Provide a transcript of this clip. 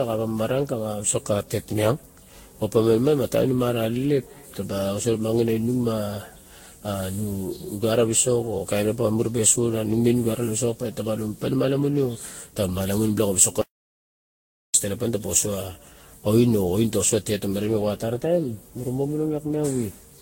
ta xa ba mamaran ta wa visok ka ktet miang. Opa ma taim numarawa alelep, ta be aso rumanguing unung ma nugat a visok o kain opa, mura ba eso nan mung na gat a layusen pisok opiang nu malamun lo ta ba malamun bilok a visok questen opa ta ba ose oin o oin taba oso a tetomare moxawa tarataim muramomonong iak miang. Nu